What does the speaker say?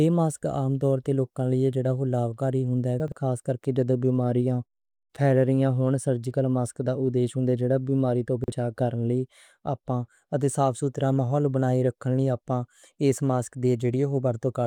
ایہ ماسک عام طور تے لوکاں لئی لابھکاری ہوندا ہے۔ خاص کر جدوں بیماریاں پھیلدیاں نیں، سرجیکل ماسک دا مقصد ایہ ہوندا ہے کہ بیماری توں بچاؤ لئی اپاں اتے صاف ستھرا ماحول بنائے رکھنا، اس ماسک دی افادیت کر